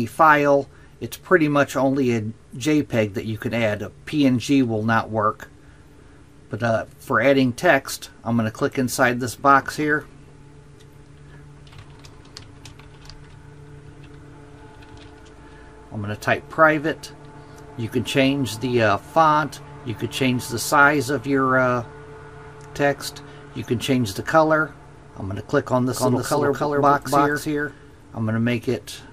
a file, it's pretty much only a JPEG that you can add. A PNG will not work. But uh, for adding text, I'm going to click inside this box here. I'm going to type private. You can change the uh, font. You could change the size of your uh, text. You can change the color. I'm going to click on this little color box here. I'm going to make it